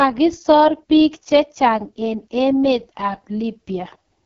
Kakisoor [piik che chang eng emet ab libya